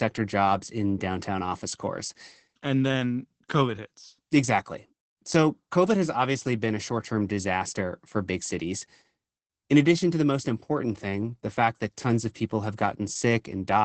sector jobs in downtown office cores. And then COVID hits. Exactly. So, COVID has obviously been a short term disaster for big cities. In addition to the most important thing, the fact that tons of people have gotten sick and